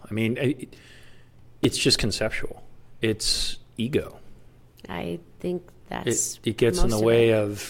I mean, it, it's just conceptual. It's ego. I think that's it, it gets in the way of, of